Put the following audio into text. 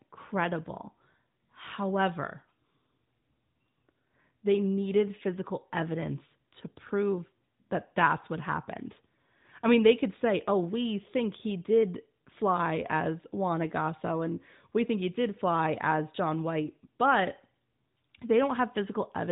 incredible However, they needed physical evidence to prove that that's what happened. I mean, they could say, oh, we think he did fly as Juan Agasso and we think he did fly as John White, but they don't have physical